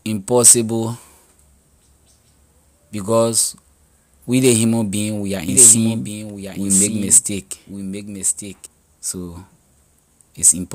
Impossible because we ley human being we are in sin we make mistake. So it’s